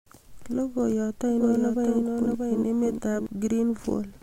logoiyot ainon nebo inguni en emeet ab greenvolle